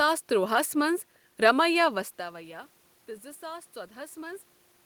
ساس تُروا ہَس منٛز رامایا واستوایا تہٕ زٕ ساس ژۄدہاس منٛز